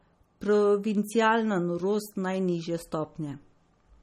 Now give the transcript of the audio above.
Provincialna norost najnižje stopnje!